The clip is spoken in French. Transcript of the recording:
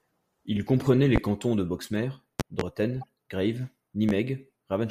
Il comprenait les cantons de Boxmeer, Druten, Grave, Nimègue,